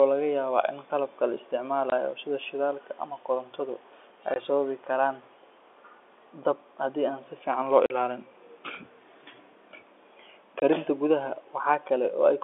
oo laga yaabaa in qalabka la isticmaalayo sida shidaalka ama korontadu ay sababi karaan dab haddii aan si fiican loo ilaalin. Karinta gudaha waxa kale oo ay